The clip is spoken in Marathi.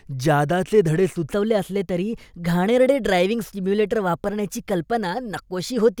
जादाचे धडे सुचवले असले तरी, घाणेरडे ड्रायव्हिंग सिम्युलेटर वापरण्याची कल्पना नकोशी होती.